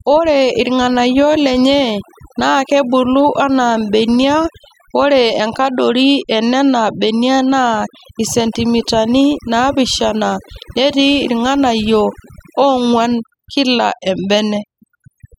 Ore irng'anayio lenye naa kebulu anaa mbenia ore enkadori enena benia naa isentimitani naapishana netii irng'anayio oong'wan kila embene.